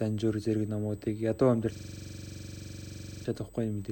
Данжуур зэрэг номуудыг ядуу амьдралтай чадахгүй нь мэдээж.